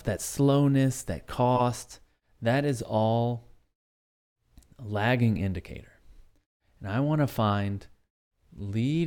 that slowness that cost that is all lagging indicator. And I want to find leading